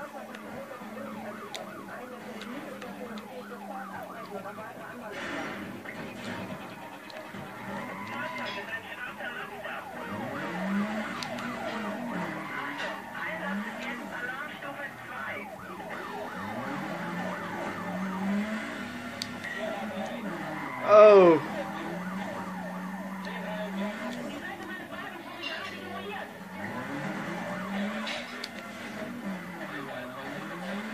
Oh.